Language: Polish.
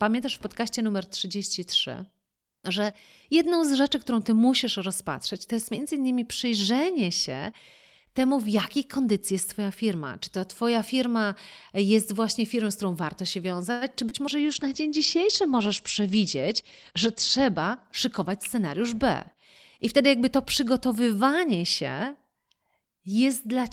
pamiętasz w podcaście numer 33 że jedną z rzeczy, którą ty musisz rozpatrzeć, to jest między innymi przyjrzenie się temu, w jakiej kondycji jest Twoja firma. Czy to Twoja firma jest właśnie firmą, z którą warto się wiązać, czy być może już na dzień dzisiejszy możesz przewidzieć, że trzeba szykować scenariusz B. I wtedy jakby to przygotowywanie się jest dla